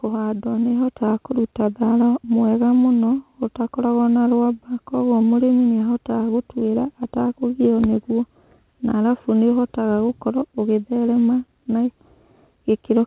ĩkũhandwo nĩ ĩhotaga kũruta thaara mwega mũno, ũtakoragwa na rwamba, koguo mũrĩmi nĩ ahotaga gũtuĩra atakagiyo nĩguo. Na arabu nĩ ũhotaga gũkorwo ũgĩtherema na gĩkĩro